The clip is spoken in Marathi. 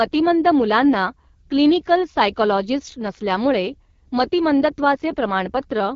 मतिमंद मुलांना 'क्लिनिकल सायकॉलॉजिस्ट नसल्यामुळे मतिमंदत्वाचे प्रमाणपत्र